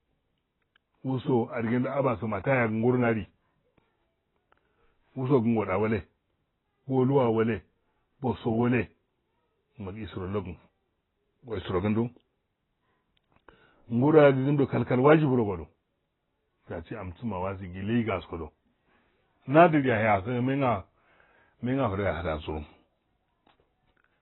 wulso adigendo abaso ndate ndayagi ngoro ndali wulso kin oda wole wolu awole osowole mu isro login o istrogindo ngoro agi kindo kalkal wjib ro udu dasi amsi ma a wasi gi leigaskodo ndalido ndasin gi main a men ahado a idn tsoron